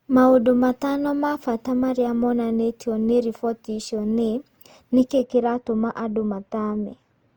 Maũndũ matano ma bata marĩa monanĩtio nĩ riboti icio nĩ: Nĩ kĩĩ kĩratũma andũ mathame?